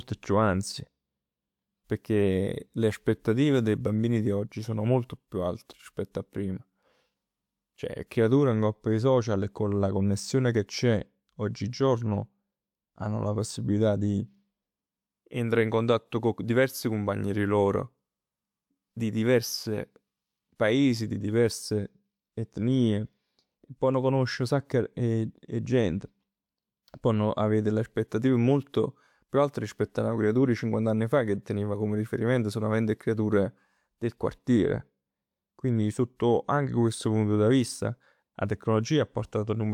chiù ansia. Pecchè le aspettative dei bambini di oggi sono molto più alte rispetto a prima. Ceh 'e creatur ngopp 'e social e con la connessione che c'è oggi giorno hanno la possibilità di entrà in contatto con diversi cumpagn d' 'e lor. Di diverse paesi, di diverse etniee e ponn conosce nu sacc 'e gent. Ponn avè delle aspettative molto, altre, rispetto a nu creatur rispett a cinquant'ann fa che tenev come riferimento sulament 'e creature del quartiere. Quindi sotto anche questo punto di vista 'a tecnologia 'a portato